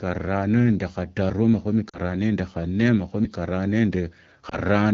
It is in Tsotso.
karano nende kataru amakhumi karano nende kanne amakhumi karano nende karano